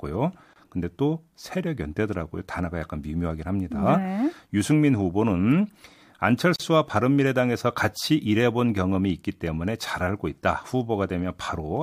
근데 또 세력 연대더라고요. 단어가 약간 미묘하긴 합니다. 네. 유승민 후보는 안철수와 바른미래당에서 같이 일해본 경험이 있기 때문에 잘 알고 있다. 후보가 되면 바로